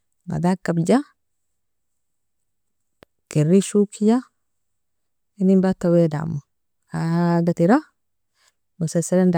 gadag kabja kiri shokija, inin bata weadamo, aagatira mosalsalan